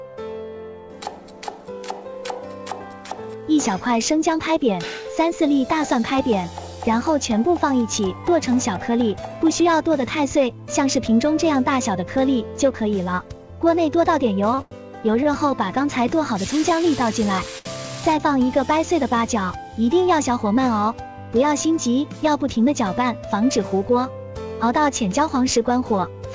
一小块生姜拍扁，三四粒大蒜拍扁。然后全部放一起剁成小颗粒，不需要剁的太碎，像视频中这样大小的颗粒就可以了。锅内多倒点油，油热后把刚才剁好的葱姜粒倒进来，再放一个掰碎的八角，一定要小火慢熬，不要心急，要不停的搅拌，防止糊锅。熬到浅焦黄时关火，